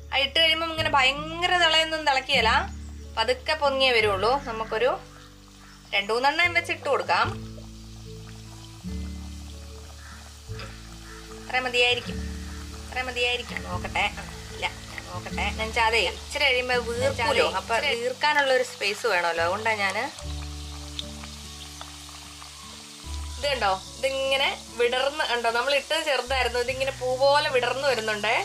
ഇട്ട് കഴിയുമ്പോൾ ഇങ്ങനെ ഭയങ്കര തിളയൊന്നും തിളക്കിയല്ല പതുക്കെ പൊങ്ങിയേ വരുള്ളൂ നമുക്കൊരു രണ്ടു മൂന്നെണ്ണം വെച്ച് ഇട്ട് കൊടുക്കാം അത്ര മതിയായിരിക്കും ഞാൻ നോക്കട്ടെ ഇല്ല എന്നുവെച്ചാൽ അതെ ഇച്ചിരി കഴിയുമ്പോൾ വീർക്കൂലോ അപ്പൊ വീർക്കാനുള്ള ഒരു സ്പേസ് വേണമല്ലോ അതുകൊണ്ടാണ് ഞാൻ ഇത് കണ്ടോ ഇതിങ്ങനെ വിടർന്ന് ഉണ്ടോ നമ്മൾ ഇട്ടത് ചെറുതായിരുന്നു ഇതിങ്ങനെ പൂ പോലെ വിടർന്ന് വരുന്നുണ്ടേ